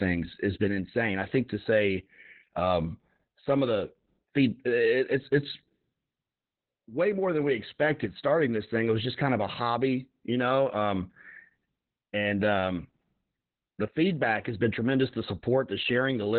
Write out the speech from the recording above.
things has been insane. I think to say um, some of the feed, it's, it's, way more than we expected starting this thing. It was just kind of a hobby, you know? Um, and um, the feedback has been tremendous. The support, the sharing, the